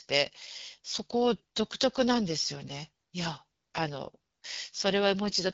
て、そこ独特なんですよね。いや、あの、それはもう一度